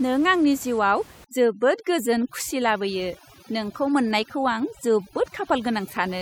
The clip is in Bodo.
नों आंनि जिउआव जोबोद गोजोन खुसि लाबोयो। नोंखौ मोननायखौ आं जोबोद खाफालगोनां सानो।